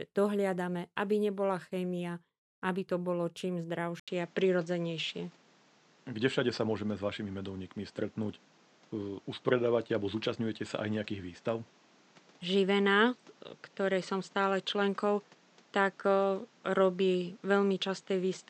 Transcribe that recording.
dohliadame, aby nebola chémia, aby to bolo čím zdravšie a prirodzenejšie. Kde všade sa môžeme s vašimi medovníkmi stretnúť? Už predávate alebo zúčastňujete sa aj nejakých výstav? Živená, ktorej som stále členkou, tak robí veľmi časté výstavy.